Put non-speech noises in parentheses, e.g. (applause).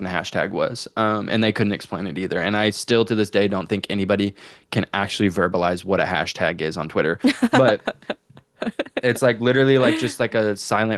hashtag was. Um, and they couldn't explain it either. And I still to this day don't think anybody can actually verbalize what a hashtag is on Twitter. (laughs) But it's like literally like just like a silent